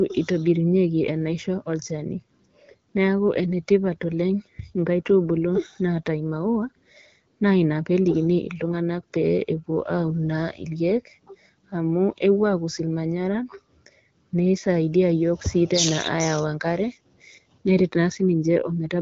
itobirunyieki enaisho olchani neaku enetipat oleng inkaitubulu naata imaua naa ina pelikini iltung'anak pee epuo aun naa ilkeek amu ewuo akus ilmanyaran neisaidia iyiok sii tena ayau enkare neret naa sininche ometabaiki